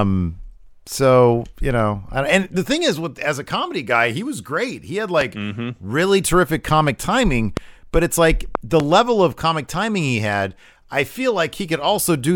Um, so you know, and the thing is, with as a comedy guy, he was great. He had like mm-hmm. really terrific comic timing, but it's like the level of comic timing he had. I feel like he could also do